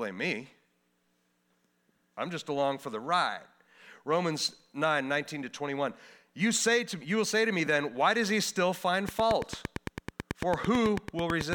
blame me. I'm just along for the ride. Romans 9, 19 to 21. You, say to, you will say to me then, why does he still find fault? For who will resist